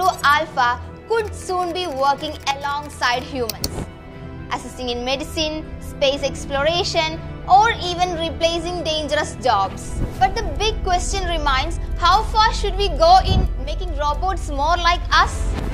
Alpha could soon be working alongside humans, assisting in medicine, space exploration, or even replacing dangerous jobs. But the big question remains, how far should we go in making robots more like us?